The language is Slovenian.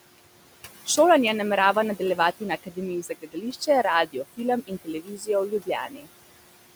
Šolanje namerava nadaljevati na Akademiji za gledališče, radio, film in televizijo v Ljubljani.